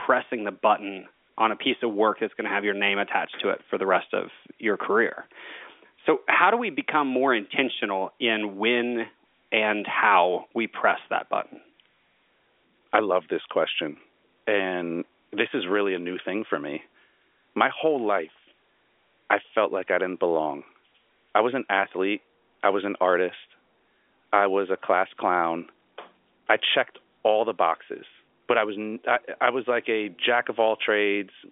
pressing the button on a piece of work that's going to have your name attached to it for the rest of your career. So, how do we become more intentional in when and how we press that button? I love this question. And this is really a new thing for me. My whole life, I felt like I didn't belong. I was an athlete, I was an artist, I was a class clown. I checked all the boxes, but I was I, I was like a jack of all trades,